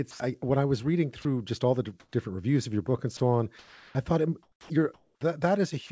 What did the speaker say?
it's I, when I was reading through just all the d- different reviews of your book and so on, I thought it, you're that that is a